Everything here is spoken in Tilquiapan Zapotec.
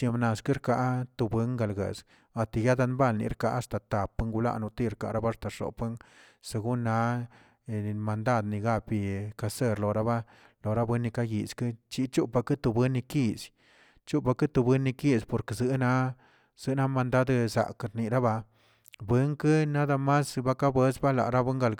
rka to buen gal juez ati yabalben arkasto gap tengwiakno arkara baxta xonꞌ según na mandadni gab ye kaser loraba loraba bunikayizka, chicho paketi buenni guill, chop paquete bueno yez porke sana, sede mandader sakə gueraba buen buen nadamas bakabues arabuen